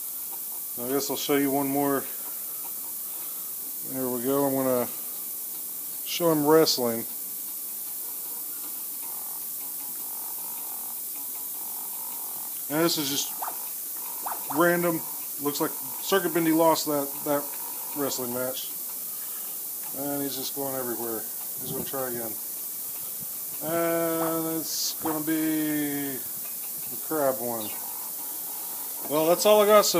I guess I'll show you one more. There we go. I'm going to Show him wrestling. And this is just random. Looks like Circuit Bendy lost that, that wrestling match. And he's just going everywhere. He's going to try again. And it's going to be the crab one. Well, that's all I got so